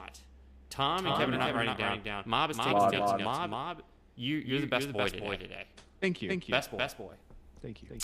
Tom and I'm, Kevin are not writing down. Mob is taking notes. Mob, you, you're the best boy today. Thank you. Best boy. Thank